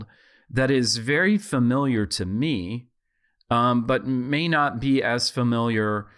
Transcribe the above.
that is very familiar to me, um, but may not be as familiar